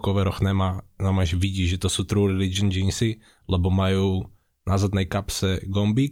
coveroch nemá, nemá vidí, že to sú True Religion Jeansy, lebo majú na zadnej kapse gombík